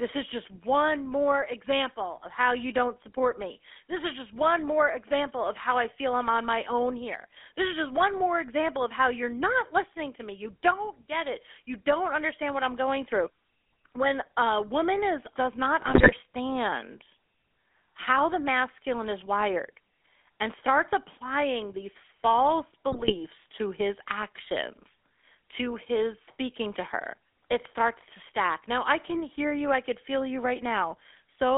This is just one more example of how you don't support me. This is just one more example of how I feel I'm on my own here. This is just one more example of how you're not listening to me. You don't get it. You don't understand what I'm going through. When a woman is does not understand how the masculine is wired, and starts applying these false beliefs to his actions, to his speaking to her. It starts to stack. Now, I can hear you. I could feel you right now. So